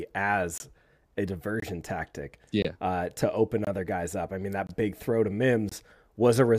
as a diversion tactic. Yeah. Uh, to open other guys up. I mean, that big throw to Mims was a